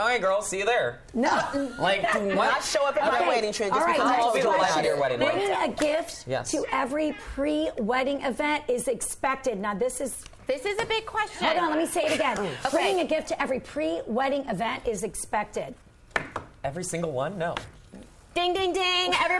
right, girl, see you there. No. Like, do not show up at my wedding, Trent, just all right, because I'll be the last your wedding. Bringing a gift to every pre-wedding event is expected. Now, this is this is a big question. Hold on, let me say it again. okay. Bringing a gift to every pre-wedding event is expected. Every single one? No. Ding, ding, ding.